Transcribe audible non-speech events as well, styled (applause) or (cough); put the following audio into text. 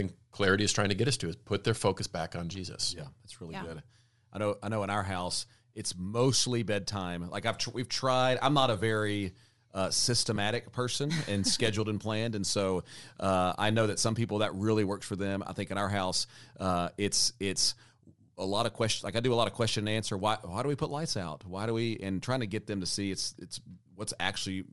think clarity is trying to get us to is put their focus back on Jesus. Yeah, that's really yeah. good. I know. I know. In our house, it's mostly bedtime. Like I've tr- we've tried. I'm not a very uh, systematic person (laughs) and scheduled and planned, and so uh, I know that some people that really works for them. I think in our house, uh, it's it's a lot of questions. Like I do a lot of question and answer. Why why do we put lights out? Why do we and trying to get them to see it's it's what's actually